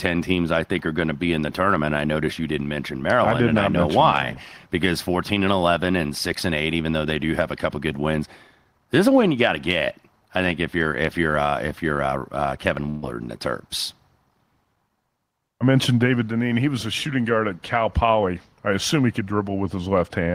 Ten teams I think are going to be in the tournament. I noticed you didn't mention Maryland, I did and I know why. Because 14 and 11 and 6 and 8, even though they do have a couple good wins, this is a win you got to get. I think if you're if you're uh, if you're uh, uh, Kevin Willard and the Terps. I mentioned David Deneen. He was a shooting guard at Cal Poly. I assume he could dribble with his left hand.